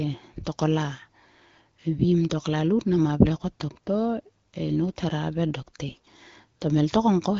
tokol a vim to klalout nama vle kotok. To e inou thera haveng dok te,``a tomhel to kong ko